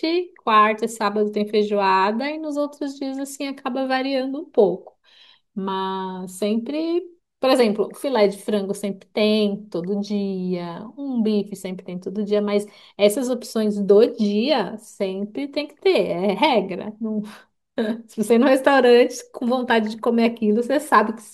quarta e sábado tem feijoada, e nos outros dias, assim, acaba variando um pouco. Mas sempre, por exemplo, filé de frango sempre tem todo dia, um bife sempre tem todo dia, mas essas opções do dia sempre tem que ter, é regra. Não- se você ir no restaurante com vontade de comer aquilo, você sabe que,